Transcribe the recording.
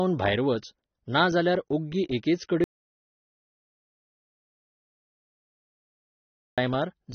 भायर वच, नाजाल्यार ओग्गी एकेच कडेन टायमार,